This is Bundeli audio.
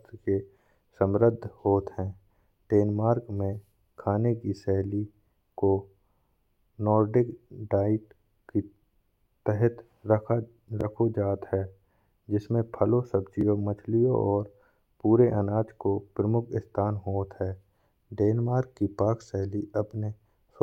के समृद्ध होत है। डेनमार्क में खाने की शैली को नॉर्डिक डाइट के तहत रखो जात है जिसमें फलों सब्जियों मछलियों और पूरे अनाथ को प्रमुख स्थान होत है। डेनमार्क की पाक शैली अपने